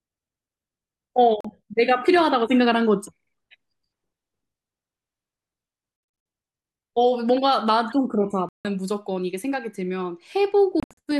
어, 내가 필요하다고 생각을 한거 어, 뭔가 나 좀 그렇다. 나는 무조건 이게 생각이 들면 해보고